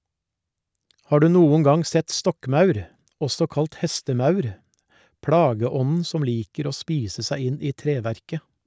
Har du noen gang sett stokkmaur, også kalt hestemaur, plageånden som liker å spise seg inn i treverket?